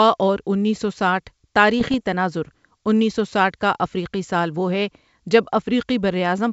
اور انیس سو سٹھ تاریخی تناظر انیس سو سٹھ کا افریقی سال وہ ہے جب افریقی براعظم